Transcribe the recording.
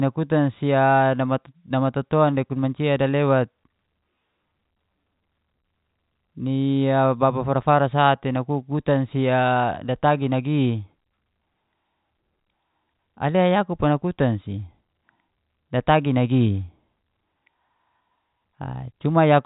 kutan si a namatoton dakon mancia dalewat, ni baba fara-fara sa te nakuk gutan si a datagi nagi? Ale yakup nakutan si, datagi nagi? Cuma yakup